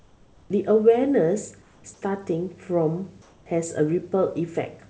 the awareness starting from has a ripple effect